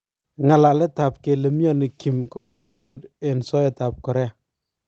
Ngalalet ab kele miani Kim ko en soet ab Korea